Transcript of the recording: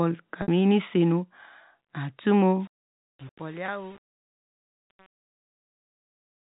utum mu, ipohya inum miva miderayo